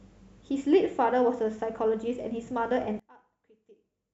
his late father was a psychologist and his mother an art critic